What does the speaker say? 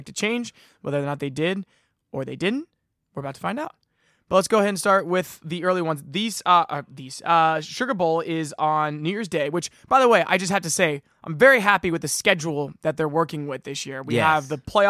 to change, whether or not they did or they didn't. We're about to find out. But let's go ahead and start with the early ones. These uh, uh these uh, Sugar Bowl is on New Year's Day, which by the way, I just have to say, I'm very happy with the schedule that they're working with this year. We yes. have the playoff